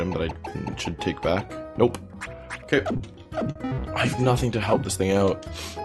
that I should take back? Nope. Okay. I have nothing to help this thing out.